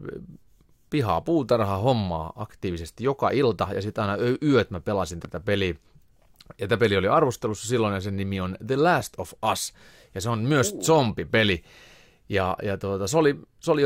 pihaa puutarhaa hommaa aktiivisesti joka ilta ja sitten aina yöt mä pelasin tätä peliä. Ja tämä peli oli arvostelussa silloin ja sen nimi on The Last of Us ja se on myös zombipeli. Ja, ja tuota, se, oli, se oli